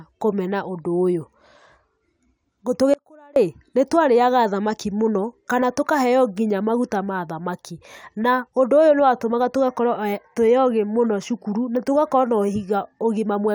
kũmena ũndũ ũyũ? Tũgĩkũra rĩ, nĩ twarĩaga thamaki mũno kana tũkaheo nginya maguta ma thamaki, na ũndũ ũyũ nĩ watũmaga tũgakorwo twĩ ogĩ mũno cukuru, na tũgakorwo na ũgima mwega